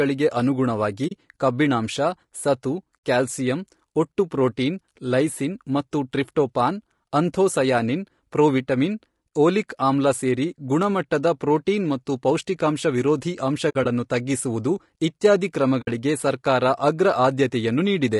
ಅನುಗುಣವಾಗಿ, ಕಬ್ಬಿಣಾಂಶ, ಸತು, ಕ್ಯಾಲ್ಸಿಯಂ, ಒಟ್ಟು ಪ್ರೊಟೀನ್, ಲೈಸಿನ್ ಮತ್ತು ಟ್ರಿಫ್ಟೊಪಾನ್, ಅಂಥೋಸಯಾನಿನ್, ಪ್ರೊವಿಟಮಿನ್, ಓಲಿಕ್ ಆಮ್ಲ ಸೇರಿ ಗುಣಮಟ್ಟದ ಪ್ರೊಟೀನ್ ಮತ್ತು ಪೌಷ್ಟಿಕಾಂಶ ವಿರೋಧಿ ಅಂಶಗಳನ್ನು ತಗ್ಗಿಸುವುದು ಇತ್ಯಾದಿ ಕ್ರಮಗಳಿಗೆ ಸರ್ಕಾರ ಅಗ್ರ ಆದ್ಯತೆಯನ್ನು ನೀಡಿದೆ.